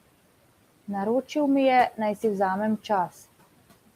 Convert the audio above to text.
Naročil mi je, naj si vzamem čas.